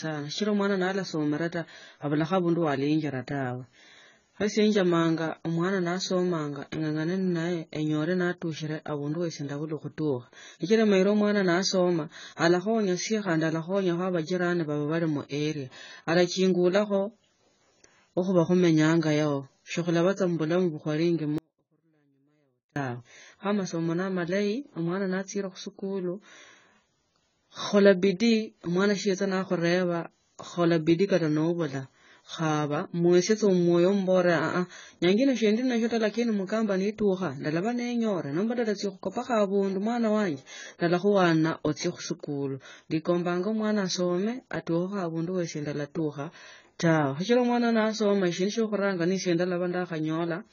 sana sichila mwana na somele tawe abulakho abundu alaingila tawe kho iso nyamanga omwana nasomanga engangano nenaye enyole natushile abundu ye yosi naichinwa khutukha schichira amanyile omwana nasoma olakhonya sie khandi alakhonya bajirani balaba mwanea alachingulacho ukhaba khumenyangao shikhula ba mubulamu bwa kwamenyangamo tawe kha masomo ne amalayi omwana nachira khusikuli khula bidii mwana si yocha nakhumba khola bidii nobula khaba muesi mumoyo one e aah inyanga ino sili nasio taa lakini mukamba nitukha ndaba ninyone nomba ndachia kukhopakho abundu mwana wanje kala khuana ochie khusikuli ndikombanga omwana asome atukhe abundu we esia sindatukha tawe sichila omwana aino nasoma shindu shiokhuranga shi esie ndaba ninyone